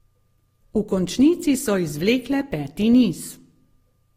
V končnici so izvlekle peti niz.